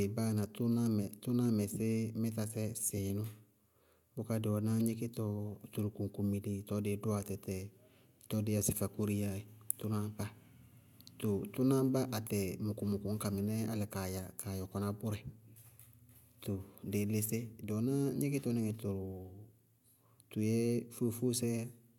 dɩɩ báana, tʋnáá mɛsí mɛtasɛ sɩɩnʋ, bʋká dɩ wɛná gníkítɔ tʋrʋ kuŋkumili tɔɔ dɩɩ dʋwá atɛtɛ, tʋnáá dɩí yá sɩ fakóriyaá dzɛ. Tɔɔ tʋnáá bá atɛ mʋkʋ-mʋkʋ ñka mɩnɛɛ álɩ kaa yɔkɔná bʋrɛ, díí lísí. Dɩ wɛná gníkítɔníŋɛ tʋrʋ, tʋ yɛ fóó-fóósɛɛ yá,